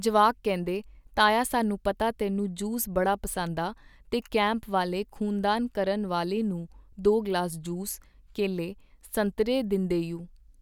ਜਵਾਕ ਕਹਿੰਦੇ ਤਾਇਆ ਸਾਨੂੰ ਪਤਾ ਤੈਨੂੰ ਜੂਸ ਬੜਾ ਪਸੰਦ ਆ ਤੇ ਕੈਂਪ ਵਾਲੇ ਖ਼ੂਨਦਾਨ ਕਰਨ ਵਾਲੇ ਨੂੰ ਦੋ ਗਲਾਸ ਜੂਸ, ਕੇਲੇ , ਸੰਤਰੇ ਦਿੰਦੇਯੂ.